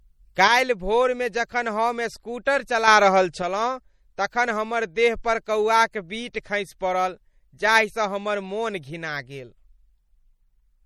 काल्हि भोरमे जखन हम स्कूटर चला रहल छलहुँ तखन हमर देह पर कौआक बीट खसि पड़ल जाहिसँ हमर मोन घिना गेल।